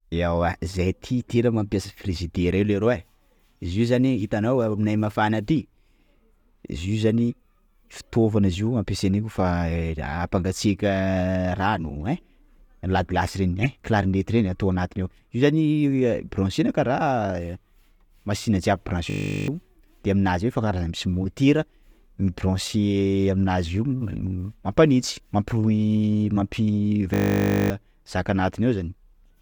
Ewa zay aty tena mampiasa frizidera io leroa e! _x000D_ Izy io zany hitanao aminay mafana aty, izy io zany fitaovana izy io ampiasanay kôfa hampangatsiaka rano, ein, la glace reny, ein! clarinette reny, atao anatiny ao izy io zany branche-na kara machine jiaby branche-nao io, de aminazy io misy raha kara misy motera m-branché aminazy io mampanitsy mamp- mampivaingana zaka anatiny ao zany.